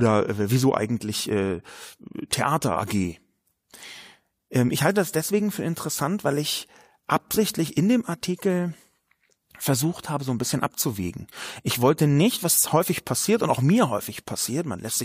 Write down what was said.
Oder äh, wieso eigentlich äh, Theater AG? Ähm, ich halte das deswegen für interessant, weil ich absichtlich in dem Artikel versucht habe, so ein bisschen abzuwägen. Ich wollte nicht, was häufig passiert und auch mir häufig passiert, man lässt